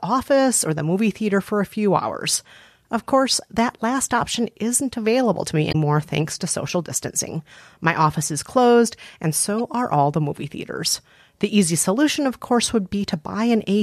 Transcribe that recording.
office or the movie theater for a few hours. Of course, that last option isn't available to me anymore thanks to social distancing. My office is closed, and so are all the movie theaters. The easy solution, of course, would be to buy an